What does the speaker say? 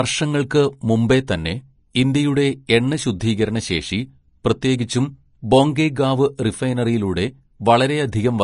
"വര്‍ഷങ്ങള്‍ക്ക് മുമ്പേ തന്നെ, ഇന്ത്യയുടെ എണ്ണശുദ്ധീകരണ ശേഷി, പ്രത്യേകിച്ചും ബൊംഗൈഗാവ് റിഫൈനറിയിലുടെ വളരെയധികം